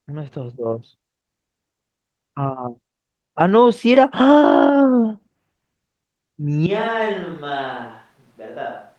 Uno de estos dos. Ah, ah no, si era. ¡Ah! Mi alma. ¿Verdad?